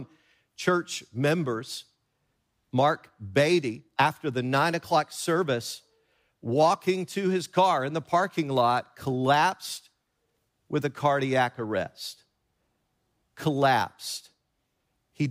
church members Mark Beatty, after the nine o'clock service, walking to his car in the parking lot, collapsed with a cardiac arrest. Collapsed. He